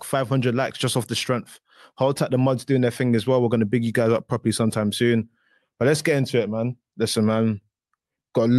500 likes just off the strength. Hold tight the mods doing their thing as well. We're going to big you guys up properly sometime soon. But let's get into it, man. Listen, man, got a